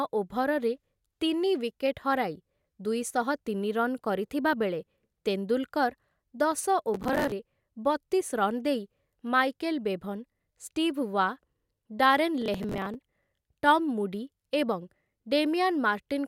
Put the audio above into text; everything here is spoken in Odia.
ଓଭରରେ ତିନି ୱିକେଟ୍ ହରାଇ, ଦୁଇଶହତିନି ରନ୍ କରିଥିବା ବେଳେ ତେନ୍ଦୁଲ୍‌କର୍‌ ଦଶ ଓଭରରେ ବତିଶ ରନ୍ ଦେଇ Michael Bevan, Steve Waugh, Darren Lehmann, Tom Moody ଏବଂ ଡେମିଆନ୍‌ ମାର୍ଟିନ୍‌ଙ୍କ